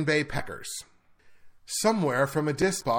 Bay Packers. Somewhere from a distance, Hatbox